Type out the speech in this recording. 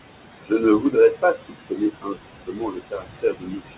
Je ne voudrais pas soupçonner injustement le caractère de monsieur